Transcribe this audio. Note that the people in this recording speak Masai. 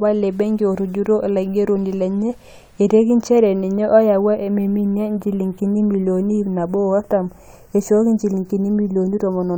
le benki otujuto olaigeroni lenye eiteki njere ninye oyaua meminia injilingini imilioni iip nabo o artam eishooki injilingini imilioni tomon